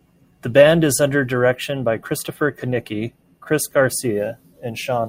The band is under direction by Christopher Kanicki, Cris Garcia, and Shawn